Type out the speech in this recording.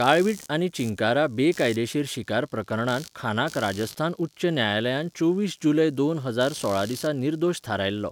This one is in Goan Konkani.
काळवीट आनी चिंकारा बेकायदेशीर शिकार प्रकरणांत खानाक राजस्थान उच्च न्यायालयान चोवीस जुलय दोन हजार सोळा दिसा निर्दोश थारायल्लो.